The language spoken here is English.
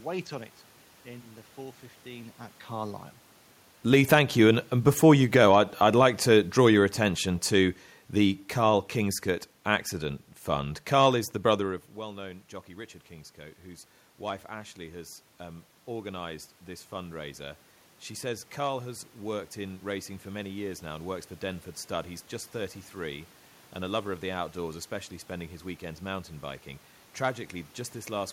wait on it in the 415 at Carlisle. Lee, thank you. And, and before you go, I'd, I'd like to draw your attention to the Carl Kingscote Accident Fund. Carl is the brother of well known jockey Richard Kingscote, whose wife Ashley has um, organised this fundraiser. She says Carl has worked in racing for many years now and works for Denford Stud. He's just 33 and a lover of the outdoors, especially spending his weekends mountain biking. Tragically, just this last